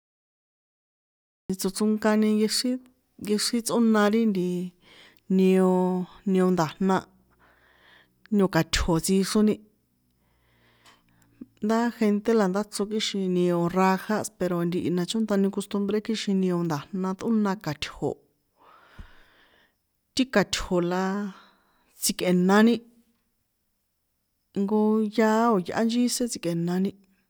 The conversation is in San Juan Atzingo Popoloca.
tsochronkani nkexrín, nkexrín tsꞌóna ri ntiii, nio nio nda̱jna, nio ka̱tjo̱ tsixroni, ndá gente la ndáchro kixin nio rajás pero ntihi na chontani costumbre kixin nio nda̱jna ṭꞌóna ka̱tjo̱, ti ka̱tjo̱ la tsikꞌe̱nani, nkooo, yaá o̱ yꞌá nchísén tsikꞌe̱nani,